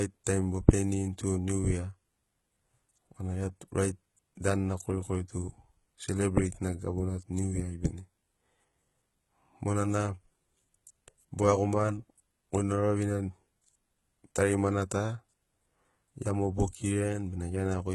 right taim bo plenirini tu new year korana gia tu right danu na korikori tu celebrate na gabunatu new year ai bene. Monana bo iagoman goina ouraviniani tarimanata gia mogo bokiraiani bena giana goi